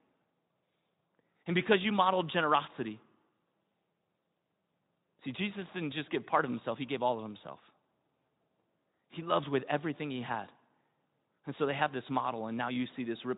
and because you modeled generosity. See, Jesus didn't just give part of himself, he gave all of himself. He loved with everything he had. And so they have this model, and now you see this ripple